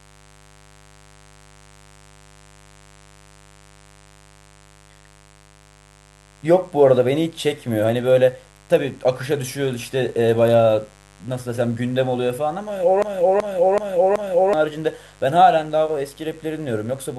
Yok bu arada beni hiç çekmiyor. Hani böyle tabii akışa düşüyor işte e, bayağı nasıl desem gündem oluyor falan ama oralardan haricinde ben halen daha o eski rapleri dinliyorum. Yoksa